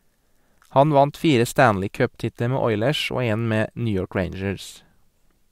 Han vant fire Stanley Cup-titler med Oilers, og en med New York Rangers.